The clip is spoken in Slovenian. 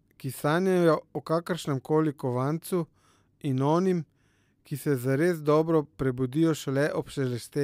ki sanjajo o kakršnem koli kovancu, in onim, ki se zares dobro prebudijo šele ob šelestenju